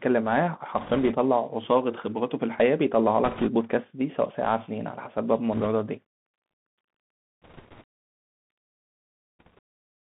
يتكلم معاه حرفيا بيطلع عصاره خبراته في الحياه بيطلعها لك في البودكاست دي سواء ساعه اتنين على حسب بقى هما بيقعدوا قد ايه